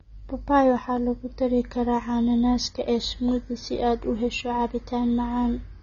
Papaya waxaa lagu dari karaa cananaaska ee smoothie si aad u hesho cabitaan macaan.